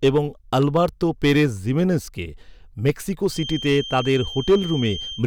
এবং Alberto Perez জিমেনেজকে Mexico সিটিতে তাদের হোটেল রুমে